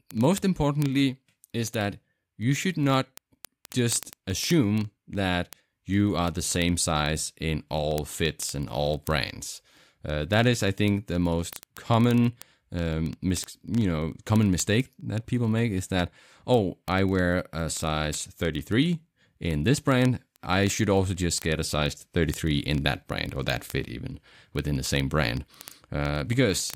most importantly is that you should not just assume that you are the same size in all fits and all brands. Uh, that is, I think, the most common um, mis- you know common mistake that people make is that oh, I wear a size 33 in this brand. I should also just get a size 33 in that brand or that fit, even within the same brand, uh, because